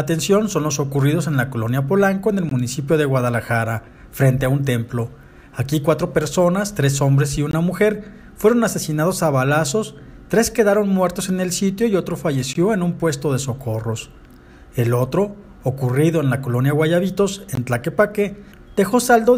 atención son los ocurridos en la colonia Polanco, en el municipio de Guadalajara, frente a un templo, Aquí cuatro personas, tres hombres y una mujer, fueron asesinados a balazos, tres quedaron muertos en el sitio y otro falleció en un puesto de socorros. El otro, ocurrido en la colonia Guayabitos, en Tlaquepaque, dejó saldo